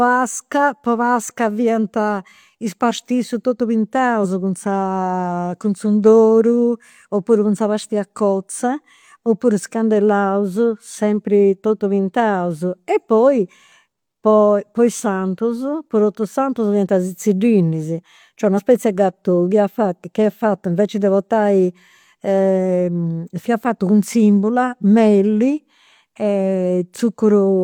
pasca, po pasca fiant is pastissus totus pintaus cun sa cu s'indoru, opuru cun sa pasti 'a cotza, opuru is candelaus, sempri totus pintaus. E poi po po is santus, po totus is santus fadiant is tzidinnis, cioè una spezie 'e gatò, che fia fatu che est fatu, invece de portai fia fatu cun simbula, meli,